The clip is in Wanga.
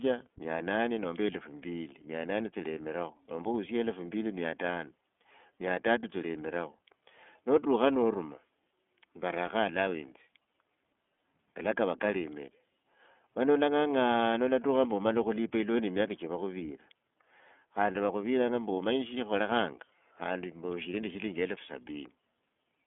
mia nane nomba elefu mbiri mia nane tsilemireo nomba wusie elfu mbili mia tano, mia tatu tsilemireo, notukha noruma varakho allowance kalava kava kalemre. Mani olanga'ngana olatukha mbu omala khulipa e loan miaka cha vakhuvira, khandi vakhuvirana mbu omanye shikholekha, khandi mbu oshiri ne shirinji elfu sabini